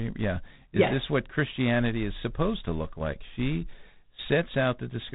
reading? Yeah. Is yes. this what Christianity is supposed to look like? She sets out to discover